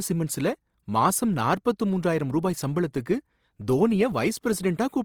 சிமெண்ட்ஸ்ல மாசம் நாற்பத்து மூன்றாயிரம் ரூபாய் சம்பளத்துக்கு தோனிய வைஸ் பிரெஸிடெண்ட்டா